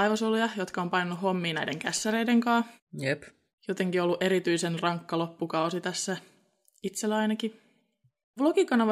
aivosoluja, jotka on painanut hommiin näiden kässäreiden kanssa. Jep. Jotenkin ollut erityisen rankka loppukausi tässä itsellä ainakin. Vlogikanavasta